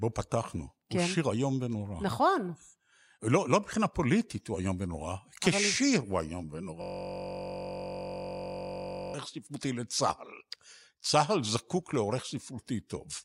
פתחנו. כן. הוא שיר איום ונורא. נכון. לא, לא מבחינה פוליטית הוא איום ונורא, כשיר אבל... הוא איום ונורא, עורך ספרותי לצה"ל. צה"ל זקוק לעורך ספרותי טוב.